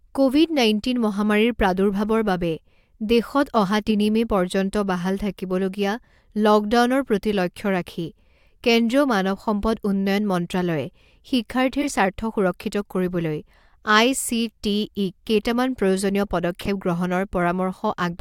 Covid nineteen মহামাৰীৰ প্ৰাদুৰ্ভাৱৰ বাবে দেশত অহা তিনি মে' পৰ্যন্ত বাহাল থাকিবলগীয়া লকডাউনৰ প্ৰতি লক্ষ্য ৰাখি কেন্দ্ৰীয় মানৱ সম্পদ উন্নয়ন মন্ত্ৰালয়ে শিক্ষাৰ্থীৰ স্বাৰ্থ সুৰক্ষিত কৰিবলৈ আএইচিটিইক কেইটামান প্ৰয়োজনীয় পদক্ষেপ গ্ৰহণৰ পৰামৰ্শ